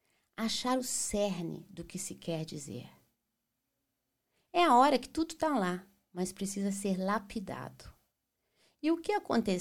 achar o cerne do que se quer dizer. É a hora que tudo está lá, mas precisa ser lapidado. E o que aconteceu